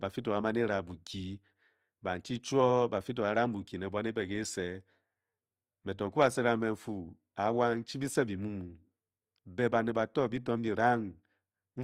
ba-fi to baa-maan e-ra bokyi, banchi chuoo baa-fi to bara bokyi ne buan e be ke ese me to mba sed gam be n-fuu awang, chi bise bi mu muu. Be baned ba to, be toh bi-rang